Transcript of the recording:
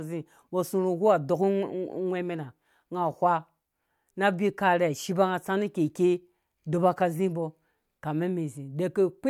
zĩ mbɔ sũrhũ uwou ha dɔkũ ngwhɛ mɛn ha nga awha na abi karhe ha shipa nga nu keke dɔba kã zĩmbɔ kamɛ mɛn zĩ deke